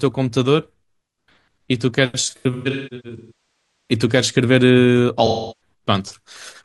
teu computador e tu queres escrever eh, e tu queres escrever eh, pronto.